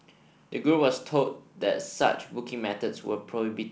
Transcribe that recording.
the group was told that such booking methods were prohibited